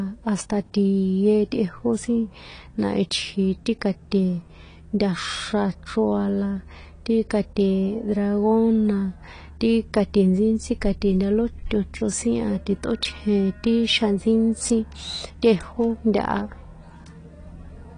hasta tië tꞌejó sin na itji̱ ti ka̱te̱ ntaxra chro a la, ti ka̱te̱ ragón na, ti ka̱te̱ ntsíntsí ka̱te̱ ntalóto̱n chro sin a tꞌi̱ṭótjen ti xjan tsíntsí tꞌejó ntaha.